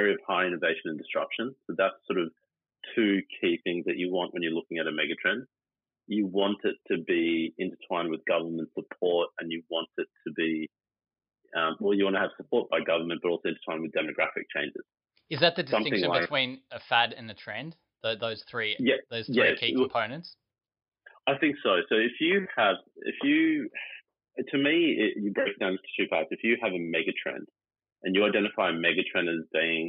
of high innovation and disruption. So that's sort of two key things that you want when you're looking at a megatrend. You want it to be intertwined with government support, and you want it to be um, well, you want to have support by government, but also intertwined with demographic changes. Is that the distinction like, between a fad and a trend? The, those three, yeah, those three yeah, key components. I think so. So if you have, if you, to me, it, you break down into two parts. If you have a mega trend and you identify a mega trend as being,